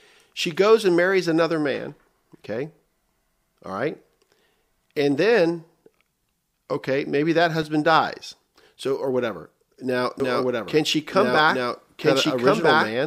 She goes and marries another man. Okay, all right. And then okay, maybe that husband dies. So or whatever. Now now can she come back to the original man?